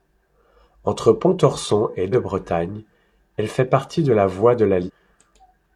Entre Pontorson et Dol-de-Bretagne, elle fait partie de la voie de la